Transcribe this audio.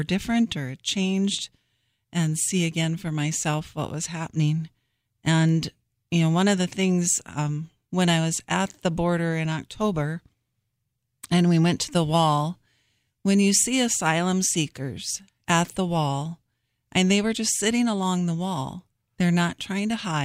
different or changed and see again for myself what was happening. And, you know, one of the things um, when I was at the border in October and we went to the wall, when you see asylum seekers at the wall and they were just sitting along the wall, they're not trying to